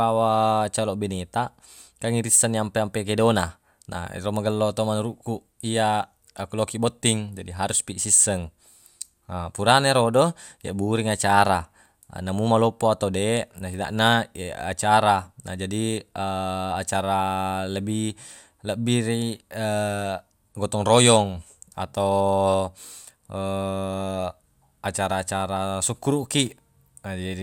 sibawa calong bine taq kan irissenni ampe-ampe kedona na ero magello to menuruq ku iyya akku loki botting jadi harus pi sisseng purana erodo yebbureng acara namu maloppo atau deq acara na jadi acara lebi- lebbiri gotong royong atau acara-acara sukkuruq kiq jadi